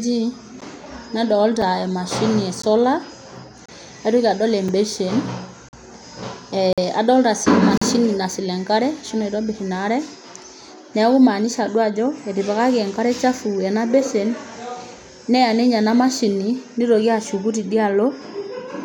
nadolta emashini e solar naitoki adol embeshen eh adolta sii emashini nasil enkare ashu naitobirr in are neku kimaanisha duo ajo etipikaki enkare chafu ena beshen neya ninye ena mashini nitoki ashuku tidialo